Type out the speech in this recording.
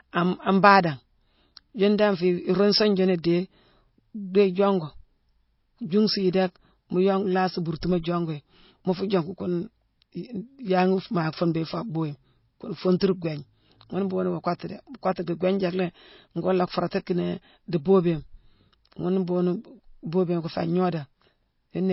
an-an baadangh, yune dan fuyi iruunsugne june idééye-dhééye jongu, juunsu yi déck mu yongu-lhaasi buurtuma jongu yi. Mu fuu jongu kune-i-yanghi maakh fuune mbéé faa bhuyima. Ghune fongtarune gwéégne. Ghune mbhuughune ma kottu déé. Mu kottu dhii gwéégne yack lhéé ngoo lhaa fuurati kinii dii boobiyooma. Ghune mbhuughune boobiyoone ngoo féé an gnoodangh. Yuuna